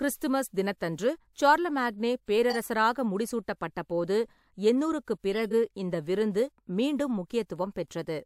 Christmas தினத்தன்று Charlemagne பேரரசராக முடிசூட்டப்பட்டபோது எண்ணூறுக்குப் பிறகு இந்த விருந்து மீண்டும் முக்கியத்துவம் பெற்றது.